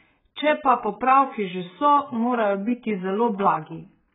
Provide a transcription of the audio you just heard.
Če pa popravki že so, morajo biti zelo blagi.